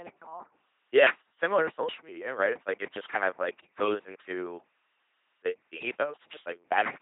of gone. Yeah, it's similar to social media, right? It's like it just kind of like it goes into the, the ethos. It just like vanish